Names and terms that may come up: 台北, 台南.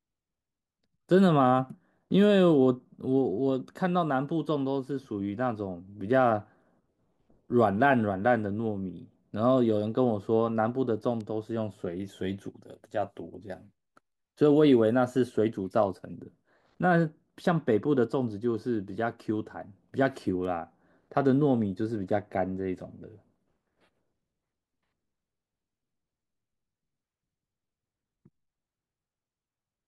真的吗？因为我我我看到南部粽都是属于那种比较软烂软烂的糯米，然后有人跟我说南部的粽都是用水水煮的比较多这样。所以我以为那是水煮造成的。那像北部的粽子就是比较 Q 弹，比较 Q 啦，它的糯米就是比较干这一种的。